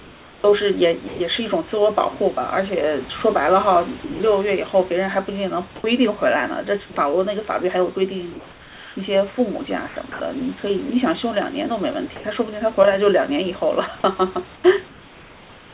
都是也也是一种自我保护吧。而且说白了哈，六个月以后，别人还不一定能不一定回来呢。这法国那个法律还有规定一些父母假什么的，你可以你想休两年都没问题，他说不定他回来就两年以后了。